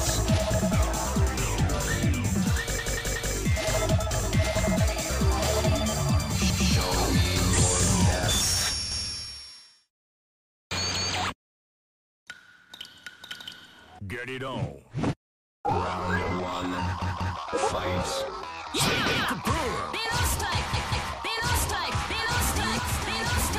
Ready to.